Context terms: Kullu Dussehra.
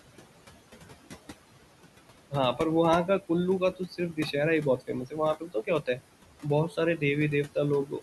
हाँ पर वहाँ का कुल्लू का तो सिर्फ दशहरा ही बहुत फेमस है वहाँ पे बताऊँ क्या होता है बहुत सारे देवी देवता लोग